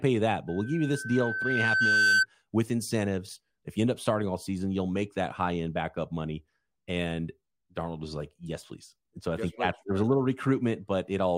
pay you that, but we'll give you this deal, three and a half million with incentives. If you end up starting all season, you'll make that high end backup money. And Darnold was like, yes, please. And so I think there was a little recruitment, but it all